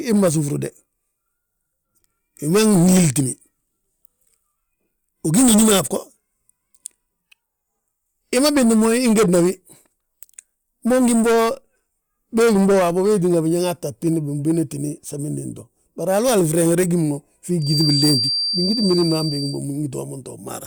mmasi frude, wi ma nhiilitini, ugí ngi ñí ma a bgo. Hi ma bintin mo ingédi ma wi, mo ngim bo béegim bo waabo wee tínga biñaŋ tta bin binbinitini samindi nto. Bari haloola freŋinde gí mo fii gyíŧi binléenti, bingitin binid mo ha bégim bommu, ingi too mo nto maara.